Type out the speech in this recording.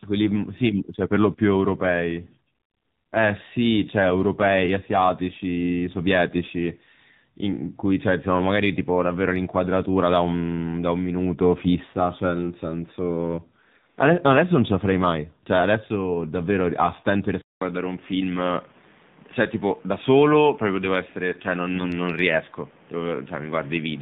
quelli, sì, cioè, per lo più europei. Eh sì, cioè europei, asiatici, sovietici, in cui cioè, sono magari tipo davvero l'inquadratura da un, da un minuto fissa, cioè nel senso... Ade- Adesso non ce la farei mai, cioè adesso davvero a stento riesco a guardare un film, cioè tipo da solo proprio devo essere, cioè non, non- non riesco, Devo- cioè mi guardo i video.